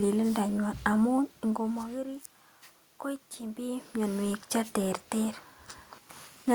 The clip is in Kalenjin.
tililindanywan amun ngo mokiribe koityi bik mionwek cheterter,